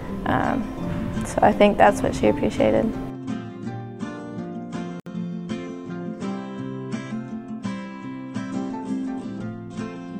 um, so I think that's what she appreciated.